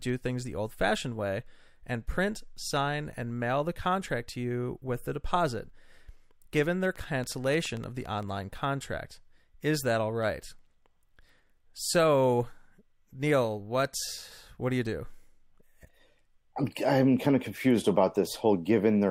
do things the old fashioned way and print, sign, and mail the contract to you with the deposit, given their cancellation of the online contract. Is that all right? So Neal, what what do you do? I'm, I'm kind of confused about this whole given their